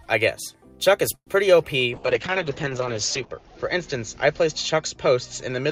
I guess. Chuck is pretty OP, but it kinda depends on his super. For instance, I placed Chuck's posts in the middle